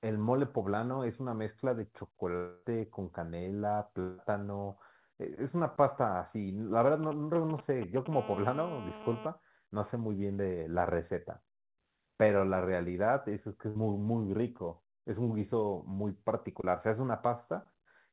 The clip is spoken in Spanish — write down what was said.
el mole poblano es una mezcla de chocolate con canela, plátano. e- Es una pasta así. La verdad, no, no, no sé, yo como poblano, disculpa, no sé muy bien de la receta. pero la realidad es, que es muy, muy rico. Es un guiso muy particular. Se hace una pasta